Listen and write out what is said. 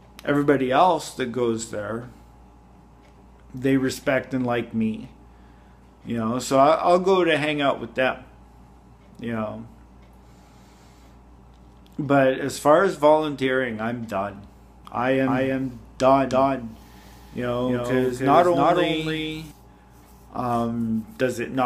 everybody else that goes there, they respect and like me. You know, so I, will go to hang out with them. You know. But as far as volunteering, I'm done. I am done. You know, because not only um, does it